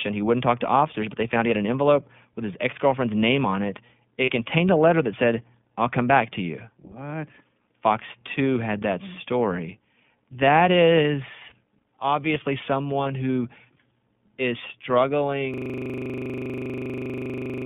He wouldn't talk to officers, but they found he had an envelope with his ex girlfriend's name on it. It contained a letter that said, I'll come back to you. What? Fox 2 had that story. That is obviously someone who is struggling